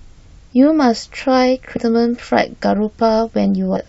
you must try Chrysanthemum Fried Garoupa when you are